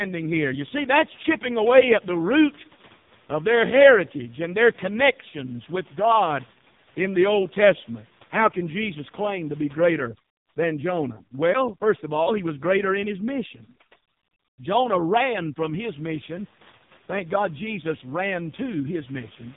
standing here. You see, that's chipping away at the root of their heritage and their connections with God in the Old Testament. How can Jesus claim to be greater than Jonah? Well, first of all, he was greater in his mission. Jonah ran from his mission. Thank God Jesus ran to his mission.